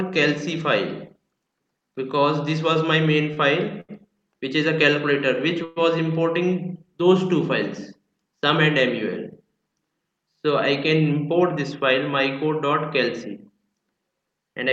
calci file because this was my main file which is a calculator which was importing those two files sum and mul so I can import this file mycode.calc and